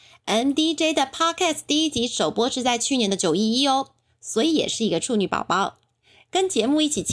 ？MDJ 的 Podcast 第一集首播是在去年的九一一哦，所以也是一个处女宝宝，跟节目一起